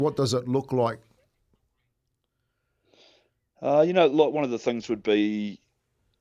What does it look like? Uh, you know, like one of the things would be